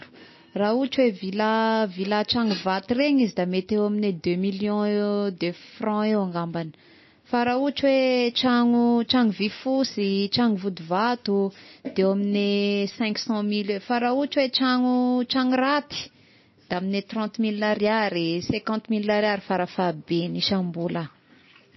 raha ohatry hoe villa villa tragno vato regny izy da mety eo amin'gne deux millions eo-de franc eo ngambany, fa raha ohatry hoe tragno tragno vy fosy, tragno vody vato, de eo amin'ny cinq cent mille eo, fa raha ohatry hoe tragno tragno raty da amin'gne trente mille ariary, cinquante mille ariary farafabegny isam-bola.